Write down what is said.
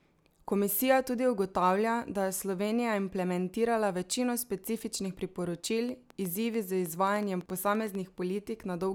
Komisija tudi ugotavlja, da je Slovenija implementirala večino specifičnih priporočil, izzivi z izvajanjem posameznih politik na